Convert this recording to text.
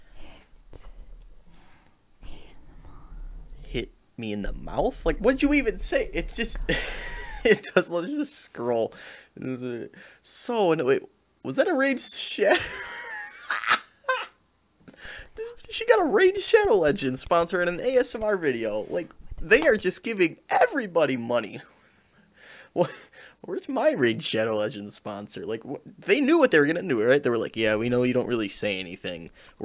hit me in the mouth? Like what'd you even say? It's just it does let's just scroll. So and wait, was that a Raid? shadow? she got a raid shadow legend sponsor in an ASMR video. Like they are just giving everybody money. what where's my Raid Shadow Legends sponsor? Like, wh- they knew what they were going to do, right? They were like, yeah, we know you don't really say anything.